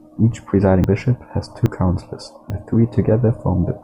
Each Presiding Bishop has two counselors; the three together form the